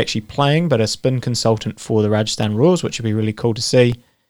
actually playing, but a spin consultant for the Rajasthan Royals, which would be really cool to see.